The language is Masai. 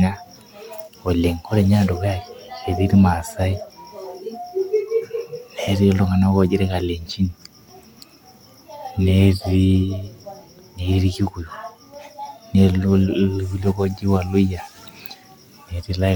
ore nye enedukuya etii irmaasai netii ltunganak oji irkalenjin netii ikikuyu netii irwaluya etii